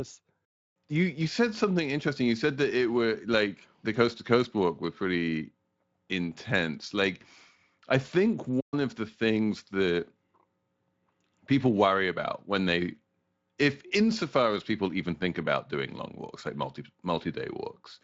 You you said something interesting. You said that it were like the coast to coast walk was pretty intense. Like I think one of the things that people worry about when they if insofar as people even think about doing long walks like multi multi-day walks